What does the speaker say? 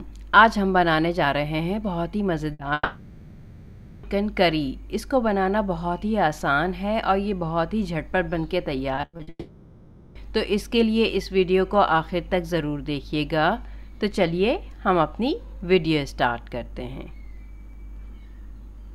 आज हम बनाने जा रहे हैं बहुत ही मज़ेदार चिकन करी इसको बनाना बहुत ही आसान है और ये बहुत ही झटपट बन के तैयार हो तो इसके लिए इस वीडियो को आखिर तक ज़रूर देखिएगा तो चलिए हम अपनी वीडियो स्टार्ट करते हैं